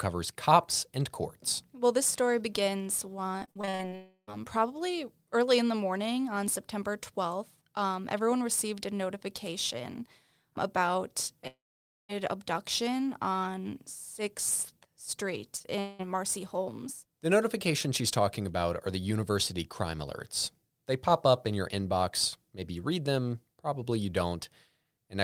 covers cops and courts. Well, this story begins when, um, probably early in the morning on September 12th, um, everyone received a notification about abduction on 6th Street in Marcy Holmes. The notifications she's talking about are the university crime alerts. They pop up in your inbox. Maybe you read them, probably you don't and